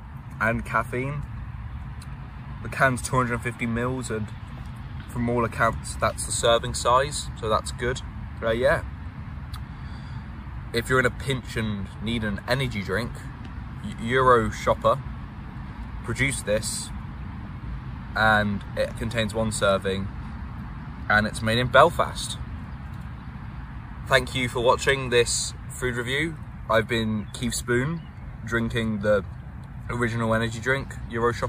and caffeine. The can's 250 mils, and from all accounts, that's the serving size, so that's good. But uh, yeah, if you're in a pinch and need an energy drink, Euro Shopper produce this and it contains one serving and it's made in Belfast. Thank you for watching this food review. I've been Keith Spoon drinking the original energy drink, Euro Shopper